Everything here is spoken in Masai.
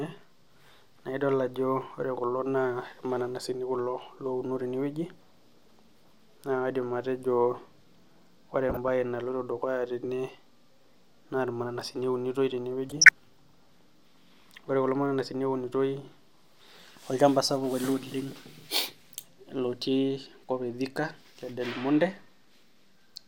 naa idol ajo ore kulo naa irmananasini kulo louno teneweji ,naa kaidim atejio ore embae naloito dukuya tene naa irmananasini eunitoi teneweji ,ore kulo mananasini ounitoi ,olchampa ele sapuk oleng lotii enkop ethika edelmonte